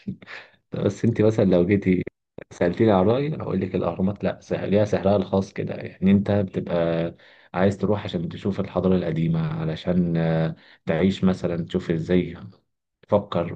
بس انت مثلا لو جيتي سألتيني على رأيي هقول لك الأهرامات لا سح- ليها سحرها الخاص كده يعني انت بتبقى عايز تروح عشان تشوف الحضارة القديمة علشان آه، تعيش مثلا تشوف ازاي تفكر